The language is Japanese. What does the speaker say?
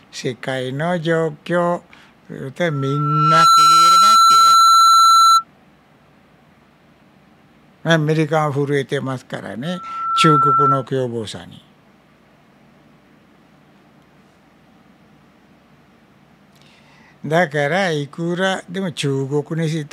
世界の状況それとみんな震えますよ。アメリカは震えてますからね中国の凶暴さに。だからいくらでも中国にし